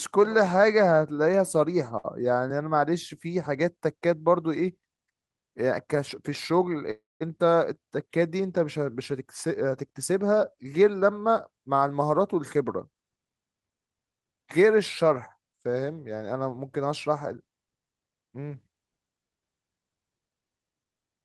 كل حاجة هتلاقيها صريحة يعني أنا معلش في حاجات تكات برضو إيه يعني كش في الشغل أنت التكات دي أنت مش ه- مش هتكس- هتكتسبها غير لما مع المهارات والخبرة غير الشرح فاهم يعني أنا ممكن أشرح ال- مم.